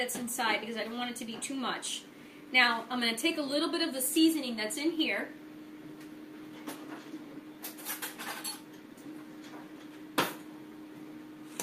that's inside because I don't want it to be too much. Now, I'm going to take a little bit of the seasoning that's in here.